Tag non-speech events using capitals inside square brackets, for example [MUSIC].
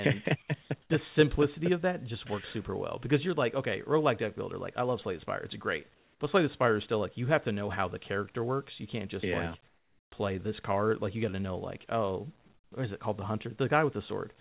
And [LAUGHS] the simplicity of that just works super well because you're like, okay, roguelike deck builder, like I love Slay the Spire. It's great. But Slay the Spire is still like you have to know how the character works. You can't just yeah. like play this card. Like you gotta know like, oh, what is it called? The hunter? The guy with the sword.